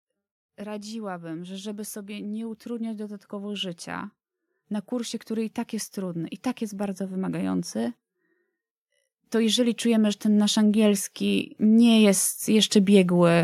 radziłabym, że żeby sobie nie utrudniać dodatkowo życia na kursie, który i tak jest trudny, i tak jest bardzo wymagający, to jeżeli czujemy, że ten nasz angielski nie jest jeszcze biegły,